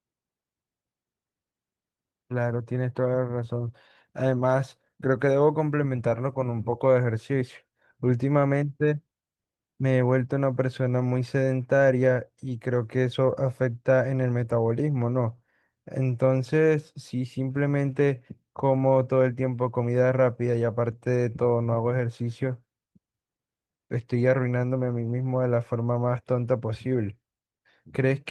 Claro, tienes toda la razón. Además, creo que debo complementarlo con un poco de ejercicio. Últimamente Me he vuelto una persona muy sedentaria y creo que eso afecta en el metabolismo, ¿no? Entonces, si simplemente como todo el tiempo comida rápida y aparte de todo no hago ejercicio, estoy arruinándome a mí mismo de la forma más tonta posible. ¿Crees